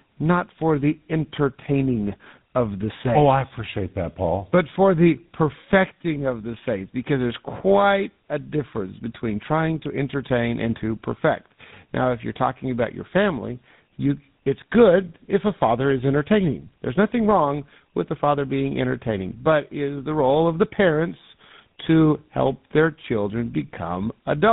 not for the entertaining of the saints. Oh, I appreciate that, Paul. But for the perfecting of the saints, because there's quite a difference between trying to entertain and to perfect. Now, if you're talking about your family, you it's good if a father is entertaining. There's nothing wrong with the father being entertaining, but is the role of the parents to help their children become